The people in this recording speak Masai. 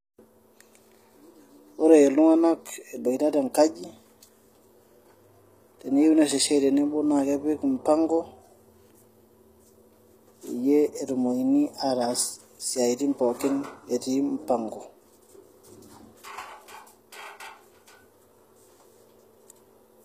Ore iltung'anak eboita tenkaji, teneyieu neas esiai tenebo na kepik mpango ,peyie etumokini ataas isiaitin pookin etii mpango.